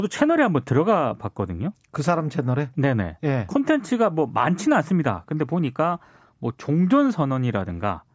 채널에 한번 들어가 봤거든요. 그 사람 채널에? 네네. 예. 콘텐츠가 뭐 많지는 않습니다. 근데 보니까 뭐 종전 선언이라든가